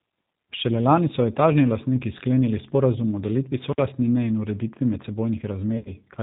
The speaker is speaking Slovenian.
Šele lani so etažni lastniki sklenili sporazum o delitvi solastnine in ureditvi medsebojnih razmerij,